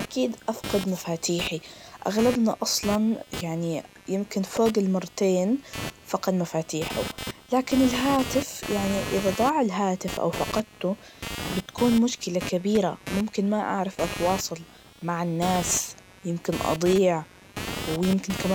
أكيد أفقد مفاتيحي, أغلبنا أصلاً يعني يمكن فوق المرتين فقد مفاتيحهه, لكن الهاتفف يعني إذا ضاع الهاتف أو فقدته, بتكون مشكلة كبيرة ممكن ما أعرف أتواصل مع الناس, يمكن أضيع, ويمكن كمان